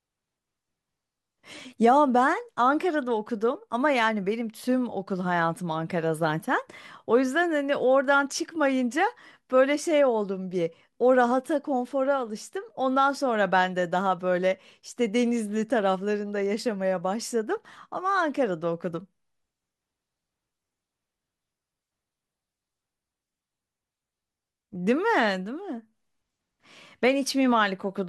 Ya ben Ankara'da okudum ama yani benim tüm okul hayatım Ankara zaten. O yüzden hani oradan çıkmayınca böyle şey oldum bir. O rahata, konfora alıştım. Ondan sonra ben de daha böyle işte Denizli taraflarında yaşamaya başladım. Ama Ankara'da okudum. Değil mi? Değil mi? Ben iç mimarlık okudum.